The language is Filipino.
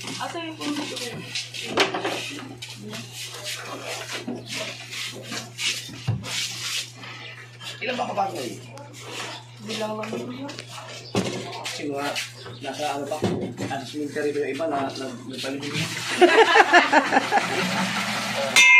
Asa yung puno ko? Ilan ba kabago eh? yun? Bilangan ko yun. Kasi nga, nasa ano ba? At cemetery ba yung iba na nagpalibig yun?